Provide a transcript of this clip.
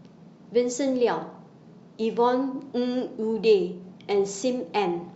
Vincent Leow Yvonne Ng Uhde and SIM Ann